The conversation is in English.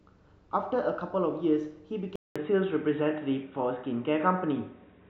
after a couple of years he became the sales representative for a skincare company